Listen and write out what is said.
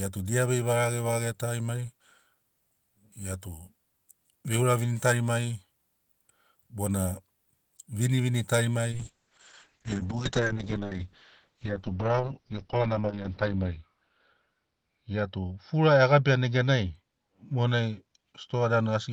ḡia tu dia vei- varaḡe varaḡe tarimari, ḡia tu viuravini tarimari bona vinivini tarimari e boḡitaiani neganai ḡia tu barau gekoranamaḡiani tarimari ḡia tu fura eḡabiani neganai monai stoa danu asi